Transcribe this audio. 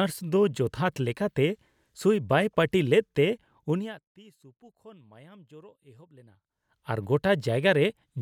nurse ᱫᱚ ᱡᱚᱛᱷᱟᱛ ᱞᱮᱠᱟᱛᱮ ᱥᱩᱭ ᱵᱟᱭ ᱯᱟᱹᱴᱤ ᱞᱮᱫᱛᱮ ᱩᱱᱤᱭᱟᱜ ᱛᱤ ᱥᱩᱯᱩ ᱠᱷᱚᱱ ᱢᱟᱭᱟᱝ ᱡᱚᱨᱚᱜ ᱮᱦᱚᱯ ᱞᱮᱱᱟ ᱟᱨ ᱜᱚᱴᱟ ᱡᱟᱭᱜᱟ ᱨᱮ